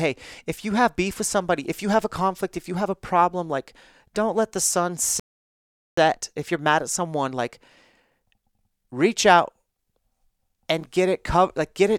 hey, if you have beef with somebody, if you have a conflict, if you have a problem, like don't let the sun set. If you're mad at someone, like reach out and get it covered, like get it